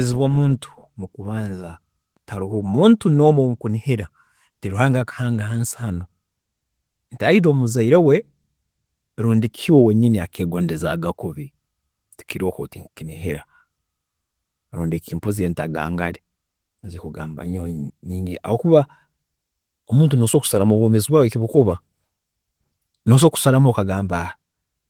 bw'omuntu okubanza tiharoho omuntu noomu owunkunihira nti Ruhanga akahanga hansi hanu nti either omuzaire we rundi ki we wenyini akeegoondezaaga kubi tikiroho tinkukinihira rundi ki mpozi entagaangari nizo zikugamba nti nyowe, ninyenda habwookuba omuntu osobola kusalaho obwoomeezi bwaawe eki bukuba, nosobola kusalamu okagamba nti